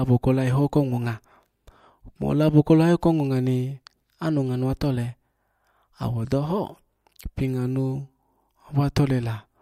labo kolayi ho ko ngwo ngwo no labo kola yi ho ko ngw ngwo mi anu ngunu watole, awo daw pini ngw mu wa tole la